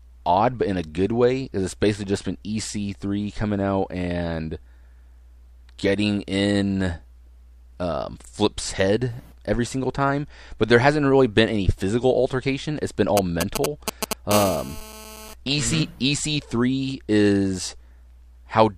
odd, but in a good way. It's basically just been EC3 coming out and getting in um, Flip's head every single time, but there hasn't really been any physical altercation. It's been all mental. Um, EC EC three is how